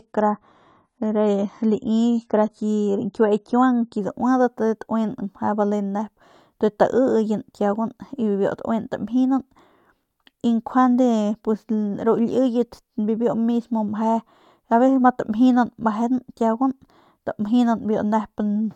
kara re lai kara ki rañkiue kiuang ki dauadat ndujuy tauin mejemeje bale nep taiiyen kiaguan bijiy biu tauinan tamjinan y njuande ru liyet bijiy biu mismo je aveces ma tamjinan meje kiaguan tamjinan biu nep